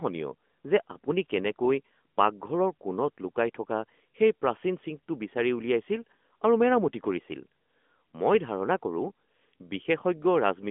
যে আপুনি কেনেকৈ পাকঘৰৰ কোণত লুকাই থকা সেই প্ৰাচীন চিংকটো বিচাৰি উলিয়াইছিল আৰু মেৰামতি কৰিছিল। মই ধাৰণা কৰো বিশেষজ্ঞ